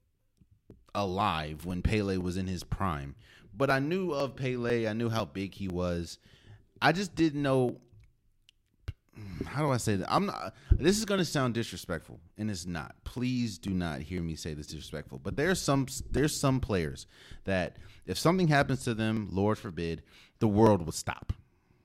alive when Pele was in his prime, but I knew of Pele. I knew how big he was. I just didn't know how do I say that? I'm not. This is going to sound disrespectful, and it's not. Please do not hear me say this disrespectful. But there's some there's some players that if something happens to them, Lord forbid, the world will stop.